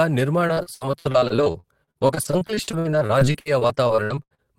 నిర్మాణ సంవత్సరాలలో ఒక సంక్లిష్టమైన రాజకీయ వాతావరణం